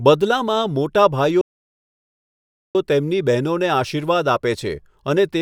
બદલામાં, મોટા ભાઈઓ તેમની બહેનોને આશીર્વાદ આપે છે અને